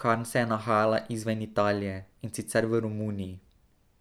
tiskarn se je nahajala izven Italije, in sicer v Romuniji.